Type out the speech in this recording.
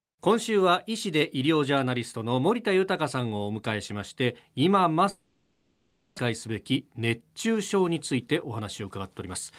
今週は医師で医療ジャーナリストの森田豊さんをお迎えしまして今ま戒すべき熱中症についてお話を伺っております